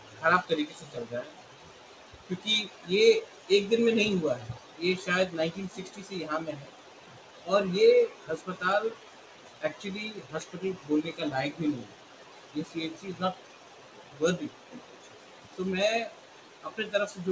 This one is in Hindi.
ख़राब तरीके से चल रहा है क्योंकि ये एक दिन में नहीं हुआ है ये शायद 1960 से यहाँ में है और ये अस्पताल एक्चुअली हॉस्पिटल बोलने का लायक भी नहीं है ये C M C is not worthy तो मैं अपने तरफ से जो